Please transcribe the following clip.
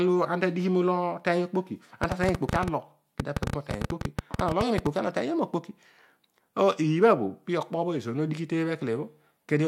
olo ana tadighi molo oteiy okpoki ana taseghe mikpoki alogh kana ta kemokeiy ikpoki ana ologhio mikpoki ana oteiyie mokpoki. so iibha bho po okpo lo ezoor no dighi teebha kele kedio